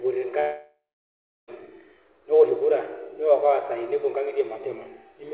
eipoti inkarn newosh kura neiokoa isaai nepuo inkang'itie mapema